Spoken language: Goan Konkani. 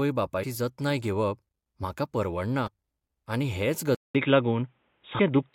बापायची जतनाय घेवप म्हाका परवडना आनी हेच गजालीक लागून सामकें